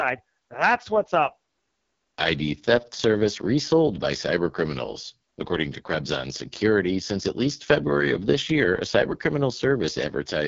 side. That's what's up. ID theft service resold by cybercriminals. According to Krebs on Security, since at least February of this year, a cybercriminal service advertised